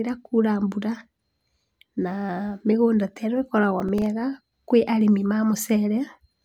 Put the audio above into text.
rĩrĩa kwaura mbura, na mĩgũnda ta ĩno ĩkoragwa mĩega kwĩ arĩmi ma mũcere,